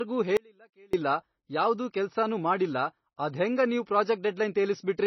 ಕೇಳಿಲ್ಲಾ ಯಾವ್ದೂ ಕೆಲ್ಸಾನೂ ಮಾಡಿಲ್ಲಾ ಅದ್ಹೆಂಗ ನೀವ್ ಪ್ರೋಜೆಕ್ಟ್ ಡೆಡ್ಲೈನ್ ತೇಲಸ್ಬಿಟ್ರಿ.